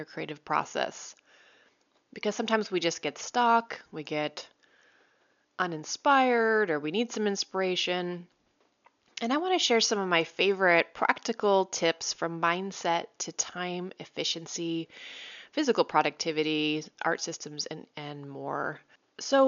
creative process? Because sometimes we just get stuck, we get uninspired, or we need some inspiration. And I want to share some of my favorite practical tips from mindset to time efficiency, physical productivity, art systems, and, and more. So,